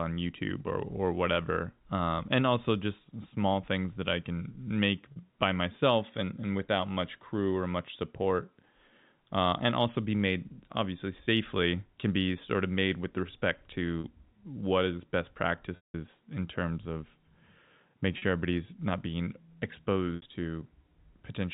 on YouTube or, or whatever. Um, and also just small things that I can make by myself and, and without much crew or much support. Uh, and also be made obviously safely, can be sort of made with respect to what is best practices in terms of make sure everybody's not being exposed to potentially